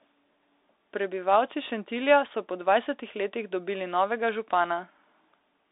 Prebivalci Šentilja so po dvajsetih letih dobili novega župana.